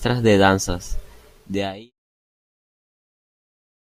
de danzas, de ahí sus dotes artísticos.